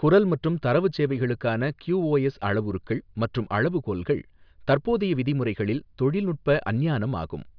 குரல் மற்றும் தரவு சேவைகளுக்கான கியூஓஎஸ் அளவுருக்கள் மற்றும் அளவுகோல்கள் தற்போதைய விதிமுறைகளில் தொழில்நுட்ப அஞ்ஞானம் ஆகும்.